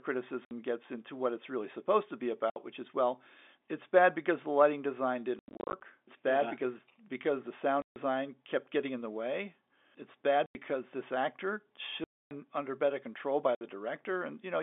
criticism gets into what it's really supposed to be about, which is well, it's bad because the lighting design didn't work. It's bad yeah. because because the sound design kept getting in the way. It's bad because this actor should been under better control by the director, and you know